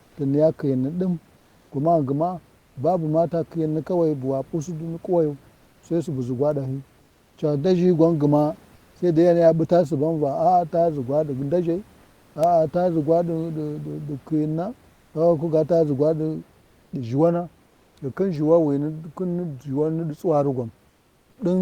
Lthin niya khiyinni ɗin, gwani gma babu mata khiyinni kawai ɓu wap’usi ƙuwayo, sai subu ʒugwa ɓahyi, ca ndaʒhi gwan gma saidai yaniya ɓuta suban va a'a ta ʒugwa ɗi ndaʒhai, a'a ta ta-ta ʒugwa ɗi khiyinna, ko ga ta ʒugwa ɗi ʒhuwana, ghikin ʒhuwawina khi-khi khin ni ɗi tsuwari gwan ɗin